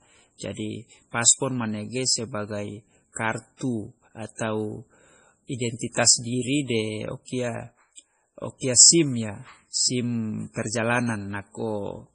Jadi, pasport manege sebagai kartu atau identitas diri de o kia o kia sim ya, sim perjalanan, nako